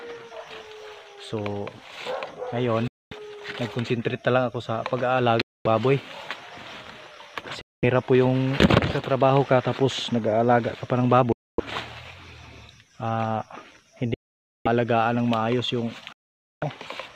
so ngayon nag-concentrate na lang ako sa pag-aalaga baboy kasi mahirap po yung katrabaho ka tapos nag-aalaga ka pa ng baboy uh, hindi maalagaan ng maayos yung mo